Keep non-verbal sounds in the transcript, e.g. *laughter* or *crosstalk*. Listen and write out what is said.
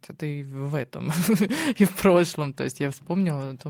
это и в этом, *laughs* и в прошлом. То есть я вспомнила о том,